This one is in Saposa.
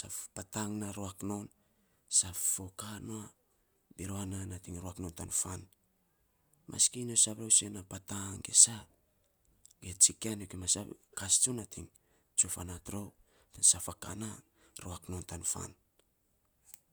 patang ruak non saf fo birua na nating ruak non tan fan. Maski nyo sab rou sen a patang ge sa ge tskia nyo gima sab, kas tsun nating tsue fanat rou tan saf a ka na ruak non tan fan.